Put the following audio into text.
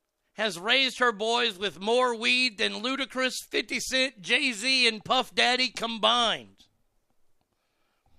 has raised her boys with more weed than Ludacris, 50 Cent, Jay Z, and Puff Daddy combined.